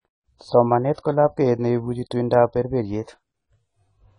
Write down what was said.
somanet ko lapkeiyet ne ipuchi tuindap perperiet